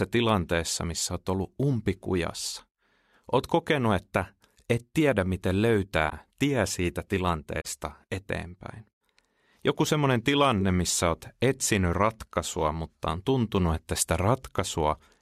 tilanteessa, missä oot ollut umpikujassa? Oot kokenut, että et tiedä, miten löytää tie siitä tilanteesta eteenpäin. Joku semmoinen tilanne, missä oot etsinyt ratkaisua, mutta on tuntunut, että sitä ratkaisua